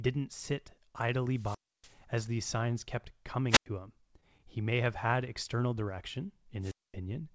didn't sit idly as these signs kept coming to him. He may have had external direction, in opinion,